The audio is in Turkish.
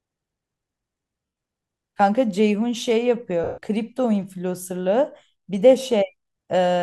Kanka Ceyhun şey yapıyor. Kripto influencerlığı bir de şey e,